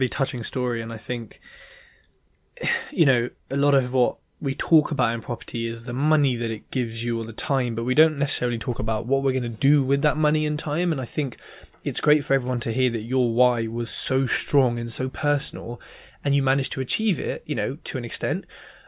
touching story, and I think you know a lot of what we talk about in property is the money that it gives you all the time, but we don't necessarily talk about what we're going to do with that money and time. And I think it's great for everyone to hear that your why was so strong and so personal and you managed to achieve it you know to an extent